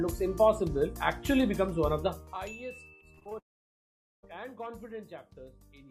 looks impossible actually becomes one of the highest scoring and confident chapters in